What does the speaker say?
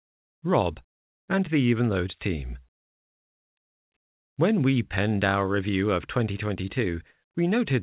Rob, and the Evenlode team. When we penned our review of 2022, we noted